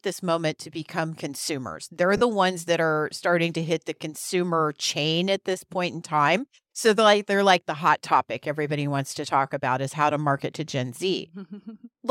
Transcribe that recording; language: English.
this moment to become consumers they're the ones that are starting to hit the consumer chain at this point in time so they're like they're like the hot topic everybody wants to talk about is how to market to gen z